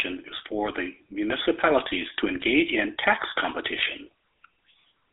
is for the municipalities to engage in tax competition.